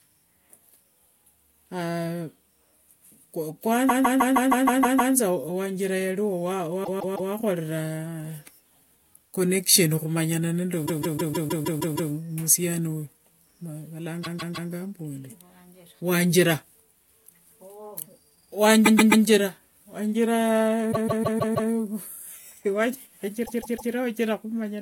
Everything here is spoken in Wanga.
kwanza wanjira ali wakholera connection khumanyana nende musiani wuyo. Valanganga mbu wina wanjira. Wanjira, wachira wachira khumanyana